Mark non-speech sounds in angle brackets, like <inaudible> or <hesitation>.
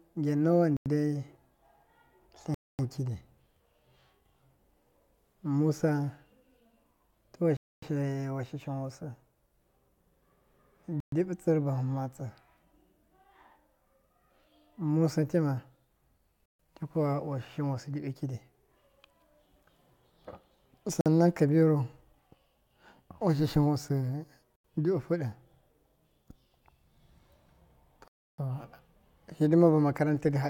Gyannowan dai, tlɨn kidi, musa tɨ <hesitation> washashan wasɨ dibi tsɨr bahɨm matsɨr, musa tima washa shanwasɨ dibi kidi san nan kabiru washashan wasɨ diɓi fɨɓɨ to, hidima ba makaran ta dɨ